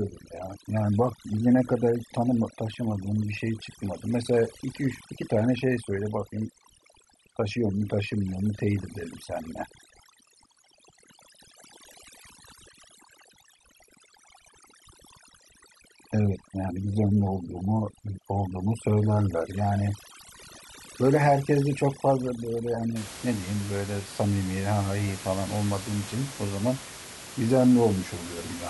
ya. Yani bak bugüne kadar hiç tanıma, taşımadığım bir şey çıkmadı. Mesela iki üç iki tane şey söyle bakayım taşıyor mu taşımıyor mu teyit edelim seninle. Evet yani gizemli olduğumu olduğumu söylerler. Yani böyle herkes de çok fazla böyle hani ne diyeyim böyle samimi ha iyi falan olmadığım için o zaman gizemli olmuş oluyorum